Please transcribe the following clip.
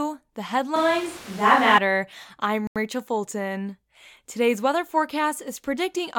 the headlines that matter. I'm Rachel Fulton. Today's weather forecast is predicting a